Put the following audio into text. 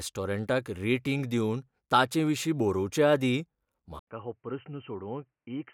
रॅस्टोरंटाक rating दिवन ताचेविशीं बरवचे आदीं म्हाका हो प्रस्न सोडवंक एक